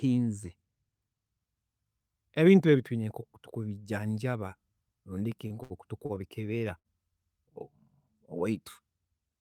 ekihiinzi, ebintu ebi twiina nkoku tubijaanjaba, rundi ki nkoku tukubikebera owa- owaitu